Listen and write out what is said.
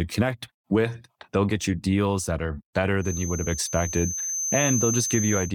to connect with. They'll get you deals that are better than you would have expected and they'll just give you ideas